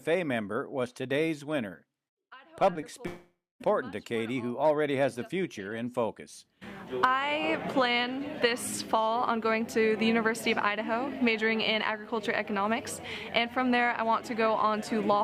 member, was today's winner. Public speaking important to Katie, who already has the future in focus. I plan this fall on going to the University of Idaho, majoring in agriculture economics, and from there I want to go on to law